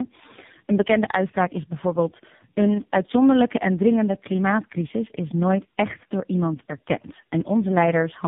Een bekende uitspraak is bijvoorbeeld: Een uitzonderlijke en dringende klimaatcrisis is nooit echt door iemand erkend. En onze leiders